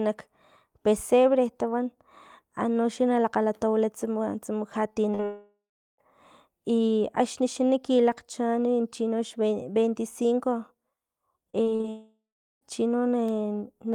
nak pesebre tawan anoxa nalatawila tsama tsumujat ti iaxni xa naki kagchaan chino xa veinticinco chino na-